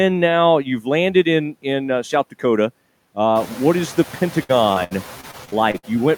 now? You've landed in in South Dakota. what is the Pentagon? like you went